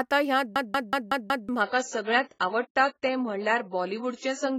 आतां ह्या म्हाका सगळ्यांत आवडटा तें म्हणल्यार बॉलीवुडचें संगीत.